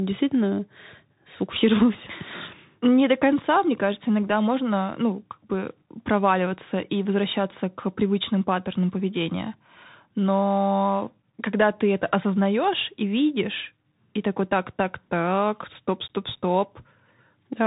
действительно сфокусировался. Не до конца, мне кажется, иногда можно, ну, как бы проваливаться и возвращаться к привычным паттернам поведения. Но когда ты это осознаешь и видишь, и такой так, так, так, стоп, стоп, стоп. Да,